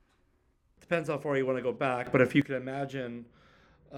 Depends how far you want to go back, but if you could imagine